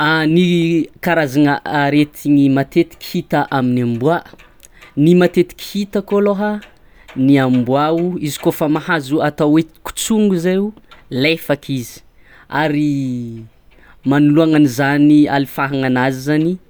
Ny karazagna aretigny matetiky hita amin'ny amboà; ny matetiky hitako alohà: ny amboào izy koafa mahazo atao hoe kotsongo zay o, lefaka izy ary manoloagnan'izany alifahagnanazy zany